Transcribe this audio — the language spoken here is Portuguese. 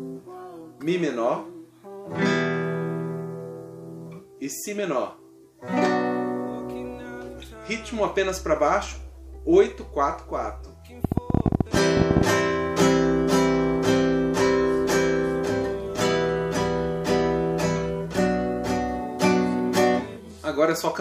Mi menor e Si menor. Ritmo apenas para baixo, 8 4 4. Agora é só